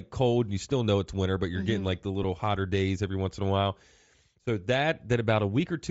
cold and you still know it's winter but you're mm-hmm. getting like the little hotter days every once in a while so that then about a week or two